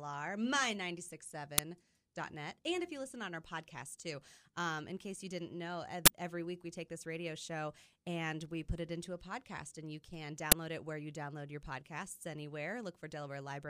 my 967. .net. And if you listen on our podcast too, um, in case you didn't know, every week we take this radio show and we put it into a podcast, and you can download it where you download your podcasts anywhere. Look for Delaware Library